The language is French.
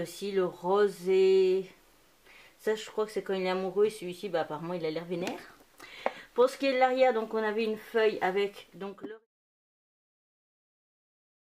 aussi le rosé. Ça je crois que c'est quand il est amoureux et celui-ci bah, apparemment il a l'air vénère. Pour ce qui est de l'arrière, donc on avait une feuille avec donc le résumé de l'anime et euh,